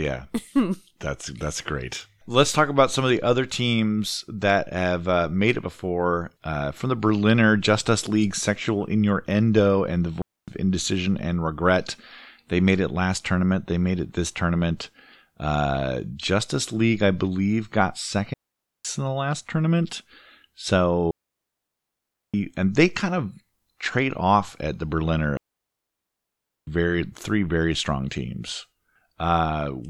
yeah, yeah. that's that's great. Let's talk about some of the other teams that have uh, made it before. Uh, from the Berliner Justice League, Sexual in your endo, and The Voice of Indecision and Regret. They made it last tournament. They made it this tournament. Uh, Justice League, I believe, got second in the last tournament. So three, and they kind of trade off at the Berliner very three very strong teams. Uh,